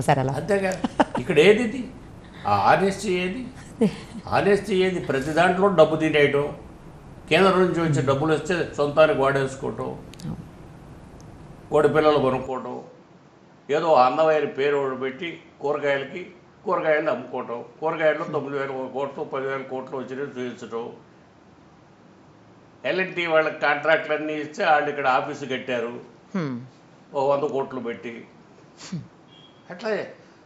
sir అలా కదా ఇక్కడ ఏది ఇది ఆ ఆనెస్టీ ఏది ఆనెస్టీ ఏది ప్రతి దాంట్లో డబ్బు తినేయటం కేంద్రం నుంచి వచ్చి డబ్బులు వస్తే సొంతానికి వాడేసుకోవటం కోడి పిల్లలు కొనుక్కోవటం ఏదో అందమైన పేరు పెట్టి కూరగాయలకి కూరగాయలు అమ్ముకోవటం కూరగాయలు తొమ్మిది వేల కోట్లు పదివేల కోట్లు వచ్చినవి చూపించడం ఎల్ఎన్టీ వాళ్ళకి కాంట్రాక్ట్లు అన్నీ ఇస్తే వాళ్ళు ఇక్కడ ఆఫీసు కట్టారు ఓ వంద కోట్లు పెట్టి అట్లా